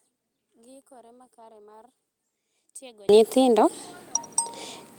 giikore makare mar tiego nyithindo